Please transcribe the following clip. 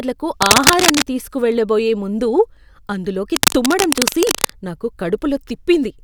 ఆహారాన్నితీసుకు వెళ్లబోయే ముందు అందులోకి తుమ్మటం చూసి నాకు కడుపులో తిప్పింది.